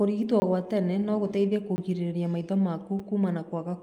Kũrigito gwa tene no gũteithie kũrigirĩrĩria maitho maku kuma na kwaga